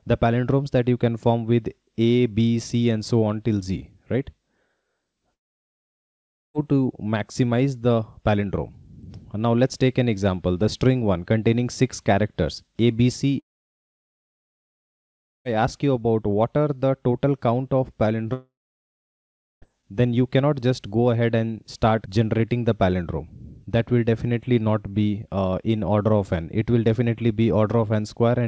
the palindromes that you can form with A, B, C and so on till Z right to maximize the palindrome now let's take an example the string one containing six characters abc i ask you about what are the total count of palindromes then you cannot just go ahead and start generating the palindrome that will definitely not be uh, in order of n it will definitely be order of n square